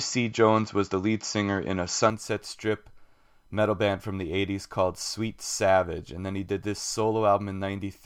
C. Jones was the lead singer in a Sunset Strip metal band from the 80s called Sweet Savage, and then he did this solo album in 93,